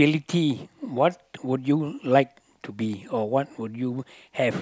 ability what would you like to be or what would you have